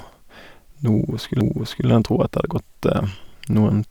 Nå skulle en tro at det hadde gått noen to